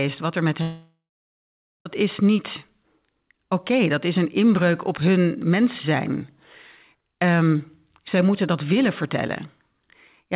wat er met hen Dat is niet oké, dat is een inbreuk op hun mens zijn. Ehm, zij moeten dat willen vertellen. Ja,